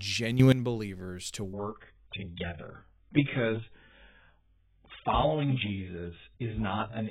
genuine believers to work together because following Jesus is not an